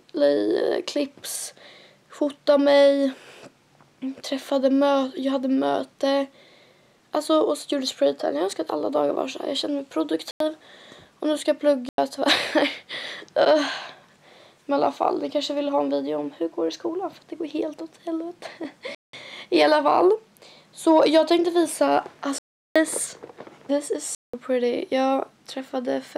la i eh, clips. Fotade mig. Träffade möte. Jag hade möte. Alltså och så gjorde spraytan. Jag önskar att alla dagar var så här. Jag känner mig produktiv. Och nu ska jag plugga tyvärr. Men i alla fall, ni kanske vill ha en video om hur det går i skolan för att det går helt åt helvete. I alla fall. Så jag tänkte visa, alltså this, this is pretty. Jag träffade